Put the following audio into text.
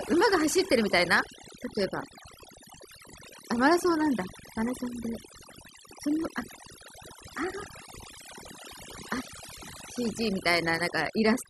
馬が走ってるみたいな。例えば。あ、マラソンなんだ。マラソンで。その、あ、ああ CG みたいな、なんかイラス